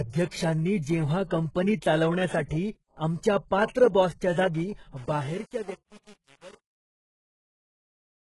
अध्यक्षांनी जेव्हा कंपनी चालवण्यासाठी आमच्या पात्र बॉसच्या जागी बाहेरच्या व्यक्तीची निवड केली तेव्हा आम्ही